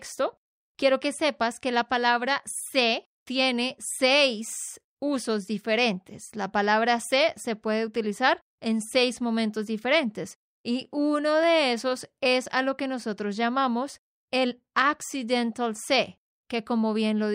Quiero que sepas que la palabra C tiene seis usos diferentes. La palabra C se puede utilizar en seis momentos diferentes y uno de esos es a lo que nosotros llamamos el accidental C, que como bien lo